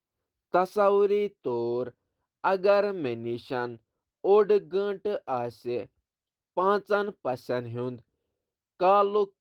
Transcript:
اگر مےٚ پانٛژن پوٚژھٮ۪ن